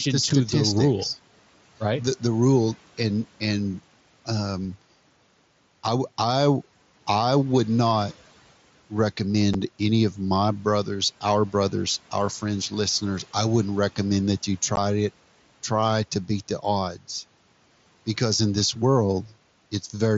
the statistics. The rule, right. The, the, rule and and um, I I I would not recommend any of my brothers, our brothers, our friends, listeners. I wouldn't recommend that you try it. Try to beat the odds, because in this world, it's very